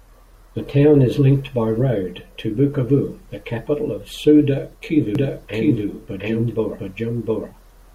The town is linked by road to Bukavu, the capital of Sud-Kivu, and Bujumbura.